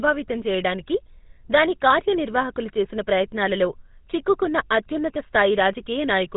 ప్రభావితం చేయడానికి, దాని కార్యనిర్వాహకులు చేసిన ప్రయత్నాలలో చిక్కుకున్న అత్యున్నత స్థాయి రాజకీయ నాయకుడు.